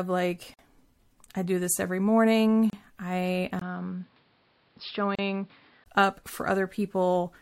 like, I do this every morning? I am um, showing up for other people